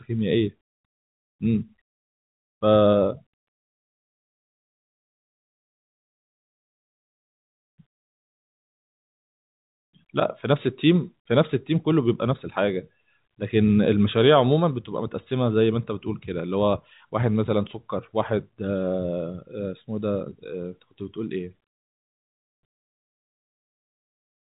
كيميائيه امم ف لا في نفس التيم في نفس التيم كله بيبقى نفس الحاجه لكن المشاريع عموما بتبقى متقسمه زي ما انت بتقول كده اللي هو واحد مثلا سكر واحد آه، آه، اسمه ده آه، كنت بتقول ايه